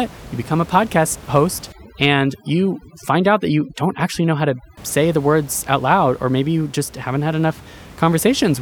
You become a podcast host and you find out that you don't actually know how to say the words out loud, or maybe you just haven't had enough conversations